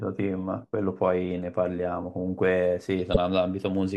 team, quello poi ne parliamo. Comunque, sì, tornando all'ambito